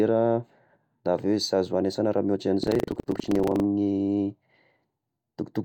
da avy eo izy da sy azo hanigna sana raha mihotran'izay atokotokotry ny eo amin'ny atokotokotry